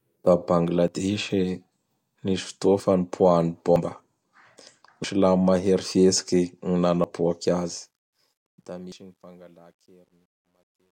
Da Bangladisy nisy fotoa fa nipoahan'ny bômba, gny Silamo mahery fihetsiky gn nanapoaky azy. Da misy gn fangalà an-keriny matetiky.